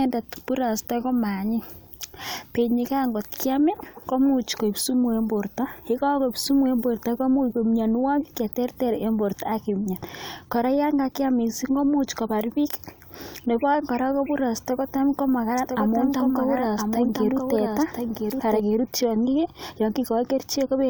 inendet burasta komaanyiny, benyigan kot kyaam iih komuch koek sumu en borto, yegagoib sumu en borto komuch koib myonwogik cheterter en borto ak imyan, koraa yan kakyam kot mising komuch kobar biik , nebo oeng kora kotam komagat amuun tam koburasta ngeruut teta anan ngeruut tyongiik iih yon kigoin kerichek